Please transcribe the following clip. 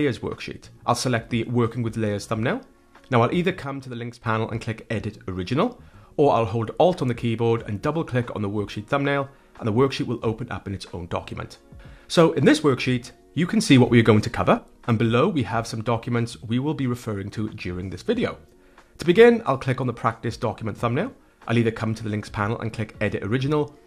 worksheet. I'll select the working with layers thumbnail. Now I'll either come to the links panel and click edit original, or I'll hold alt on the keyboard and double click on the worksheet thumbnail, and the worksheet will open up in its own document. So in this worksheet, you can see what we are going to cover, and below we have some documents we will be referring to during this video. To begin, I'll click on the practice document thumbnail. I'll either come to the links panel and click edit original,